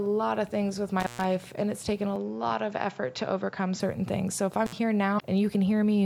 lot of things with my life, and it's taken a lot of effort to overcome certain things. So if I'm here now and you can hear me,